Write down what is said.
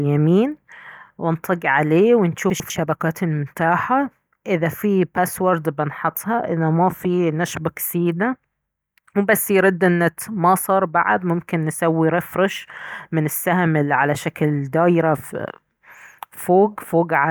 اليمين ونطق عليه ونشوف الشبكات المتاحة اذا في باسورد بنحطها اذا ما في نشبك سيدا وبس يرد النت ما صار بعد ممكن نسوي ريفرش من السهم اللي على شكل دايرة فوق فوق على